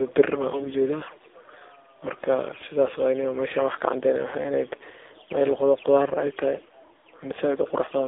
iyo ganacsatada yar-yar.